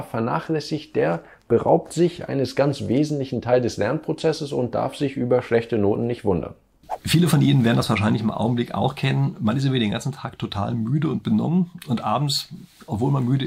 vernachlässigt, der beraubt sich eines ganz wesentlichen Teil des Lernprozesses und darf sich über schlechte Noten nicht wundern. Viele von Ihnen werden das wahrscheinlich im Augenblick auch kennen. Man ist irgendwie den ganzen Tag total müde und benommen und abends, obwohl man müde